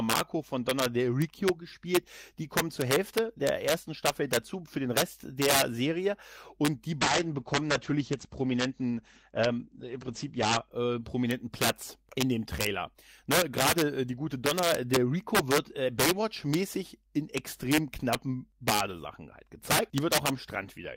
Marco von Donna De Rico gespielt. Die kommen zur Hälfte der ersten Staffel dazu für den Rest der Serie und die beiden bekommen natürlich jetzt prominenten ähm, im Prinzip ja ja, äh, prominenten Platz in dem Trailer. Ne, Gerade äh, die gute Donna, äh, der Rico wird äh, Baywatch-mäßig in extrem knappen Badesachen halt gezeigt. Die wird auch am Strand wieder